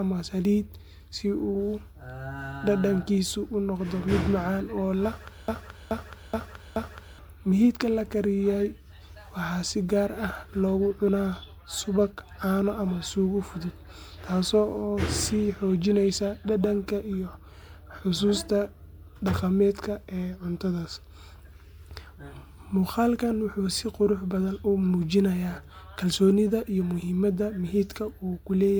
ama saliid sii uu dhadankiisu uu noqdo miid macan oo laa mihitka laa kariiyay waxa sii gaar aah loguu cuuna subaak, caana ama suuga fuduud taaso oo sii xojineyso dhadanka iyo xususta dhaqamedka ee cuntadas. muqalkan wuxu sii qurux badan uu mujinaaya kalsonida iyo muhimada uu mihitka uku